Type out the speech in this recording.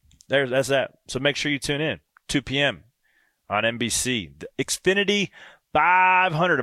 there's that's that. So make sure you tune in 2 p.m. on NBC. The Xfinity 500 at